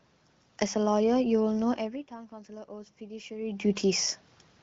as a lawyer you will know every Town Councillor owes fiduciary duties